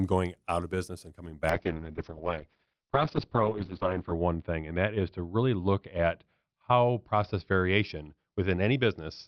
going out of business and coming back in in a different way. Process Pro is designed for one thing, and that is to really look at how process variation within any business,